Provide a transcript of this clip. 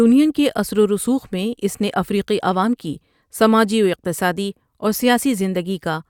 union کے اثر و رسوخ میں اس نے افریقی عوام کی سماجی و اقتصادی اور سیاسی زندگی کا